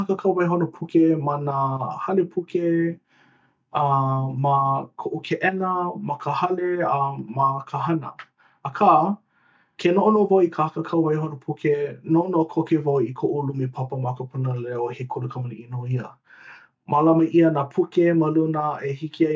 hakakau waihona puke ma nā hale puke, uh ma koʻu keʻena ma ka hale a ma ka hana. Akā ke noʻonoʻo wau i ka hakakau waihona puke, noʻonoʻo koke wau i koʻu lumi papa ma ka Pūnana leo he kula kamaliʻi nō ia Mālama ʻia nā puke ma luna e hiki ai